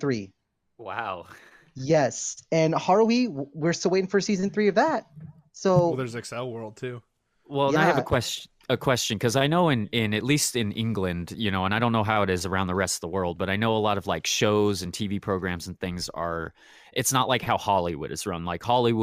three. Wow. Yes, and Haruhi, we're still waiting for season three of that. So well, there's Accel World too. Well, yeah. I have a question a question because I know in in at least in England, you know, and I don't know how it is around the rest of the world, but I know a lot of like shows and TV programs and things are. It's not like how Hollywood is run. Like Hollywood,